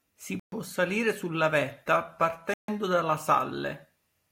Si può salire sulla vetta partendo da La Salle.